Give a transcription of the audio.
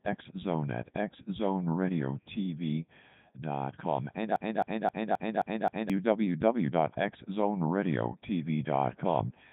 xzone at xzoneradiotv.com and www.xzoneradiotv.com.